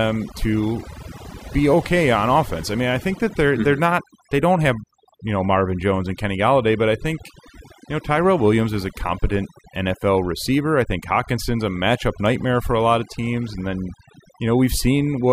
them to be okay on offense. I mean, I think that they're mm-hmm. they're not they don't have you know Marvin Jones and Kenny Golladay, but I think you know Tyrell Williams is a competent NFL receiver. I think Hockenson's a matchup nightmare for a lot of teams, and then you know we've seen